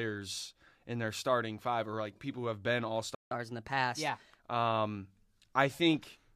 players in their starting five, or like people who have been All Stars in the past. Yeah. Um, I think